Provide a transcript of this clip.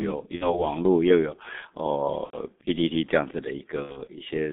有又网络，又有哦 PPT 这样子的一个一些